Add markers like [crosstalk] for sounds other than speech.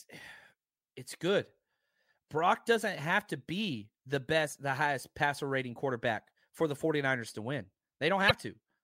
[sighs] it's good. Brock doesn't have to be the best, the highest passer rating quarterback for the 49ers to win. They don't have to.